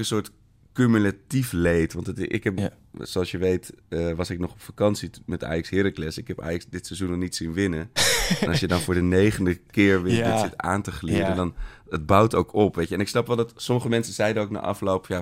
een soort cumulatief leed. Want het, ik heb, zoals je weet, eh, was ik nog op vakantie met Ajax Heracles. Ik heb Ajax dit seizoen nog niet zien winnen. en als je dan voor de negende keer weer ja. dit zit aan te gleren, dan het bouwt ook op, weet je. En ik snap wel dat sommige mensen zeiden ook na afloop... ja,